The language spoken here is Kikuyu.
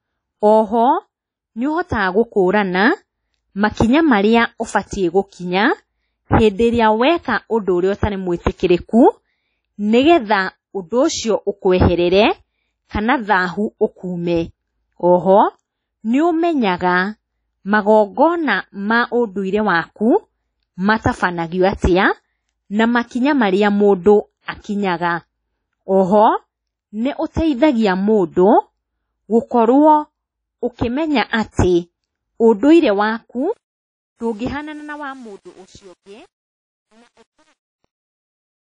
Oho, nĩ ũhotaga gũkũrana makinya marĩa ũbatiĩ gũkinya hĩndĩ ĩrĩa weka ũndũ ũrĩa ũtarĩ mũĩtĩkĩrĩku, nĩgetha ũndũ ũcio ũkũeherere kana thahu ũkuume. Oho, nĩ ũmenyaga magongona ma ũndũire waku matabanagio atĩa, na makinya marĩa mũndũ akinyaga. Oho, nĩ ũteithagia mũndũ gũkorwo ũkĩmenya atĩ ũndũire waku ndũngĩhanana na wa mũndũ ũcio ũngĩ, na ũkaũkenerera